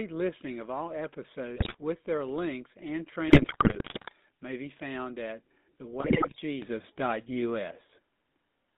listing of all episodes with their links and transcripts may be found at thewayofjesus.us.